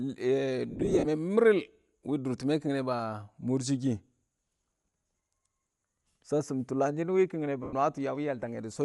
dʊb yɛmɛ mɪrɪb wɪ dʊrtɪmmɛ kɪngnɛ ba mʊr shɪ kɪ, shasshɪm tʊlangshɪn kɪngnɛ bɪ nwaatɔ a wɪ yaltangɛ dɪ